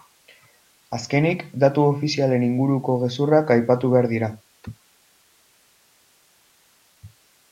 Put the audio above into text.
Azkenik, datu ofizialen inguruko gezurrak aipatu behar dira.